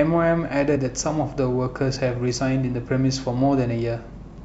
M O M added that some of the workers have resided in the premises for more than A year